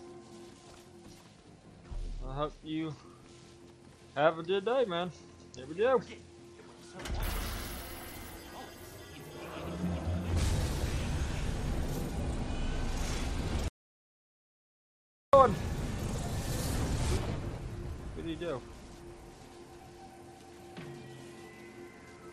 I hope you have a good day, man. Here we go. doing. What did he do?